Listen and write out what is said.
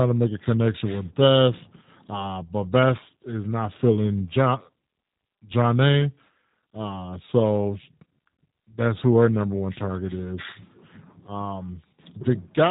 to make a connection with Beth, uh, but Beth is not feeling John John A. Uh, so that's who our number one target is. Um, the